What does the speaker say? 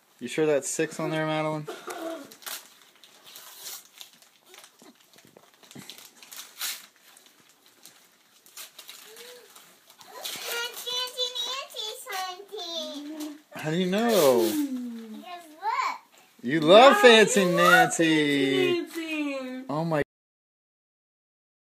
You sure that's six on there, Madeline? How do you know? You love Fancy Nancy. Love Fancy Nancy. Oh my